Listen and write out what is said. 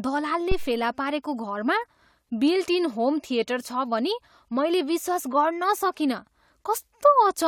दलालले फेला पारेको घरमा बिल्ट इन होम थिएटर छ भनी मैले विश्वास गर्न सकिनँ। कस्तो